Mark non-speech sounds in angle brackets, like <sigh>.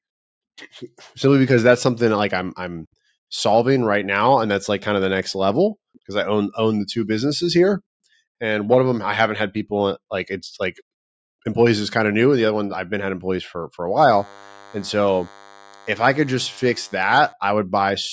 <laughs> simply because that's something like I'm I'm solving right now, and that's like kind of the next level because I own own the two businesses here, and one of them I haven't had people like it's like employees is kind of new, and the other one I've been had employees for for a while, and so if I could just fix that, I would buy